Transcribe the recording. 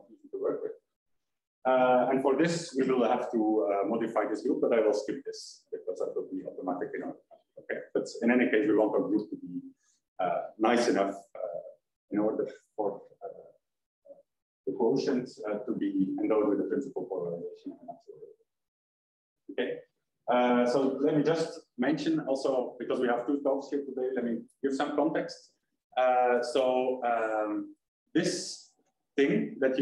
easy to work with. Uh, and for this, we will have to uh, modify this group, but I will skip this because that will be automatic in our okay. But in any case, we want our group to be uh, nice enough uh, in order for uh, to be endowed with the principal polarization. Okay. Uh, so let me just mention also, because we have two talks here today, let me give some context. Uh, so um, this thing that